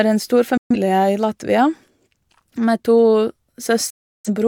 en stor familie i Latvia, med to søstre en